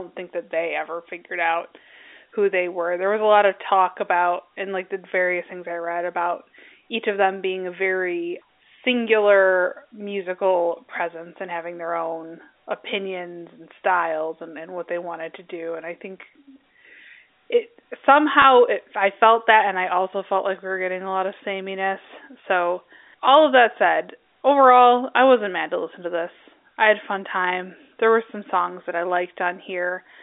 think that they ever figured out who they were. There was a lot of talk about, and like the various things I read about each of them being a very singular musical presence and having their own opinions and styles and, and what they wanted to do. And I think it somehow it, I felt that, and I also felt like we were getting a lot of sameness. So, all of that said, overall, I wasn't mad to listen to this. I had a fun time. There were some songs that I liked on here.